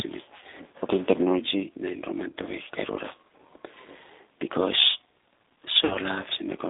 men fo kain teknoloji nainy roman tovei ka rora, bikos sola fiisen men